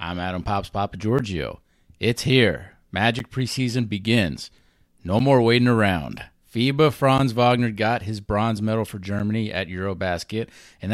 I'm Adam Pops Papa Giorgio. It's here. Magic preseason begins. No more waiting around. FIBA Franz Wagner got his bronze medal for Germany at Eurobasket, and